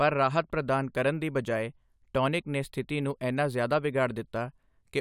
ਪਰ ਰਾਹਤ ਪ੍ਰਦਾਨ ਕਰਨ ਦੀ ਬਜਾਏ, ਟੌਨਿਕ ਨੇ ਸਥਿਤੀ ਨੂੰ ਇੰਨਾ ਜ਼ਿਆਦਾ ਵਿਗਾੜ ਦਿੱਤਾ ਕਿ